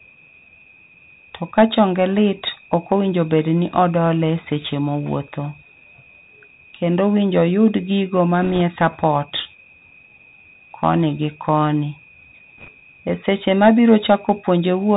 To ka chonge lit, ok owinjo bed ni odole seche mowuotho. Kendo owinjo oyud gigo mamiye support koni gi koni. E seche mabiro chako puonje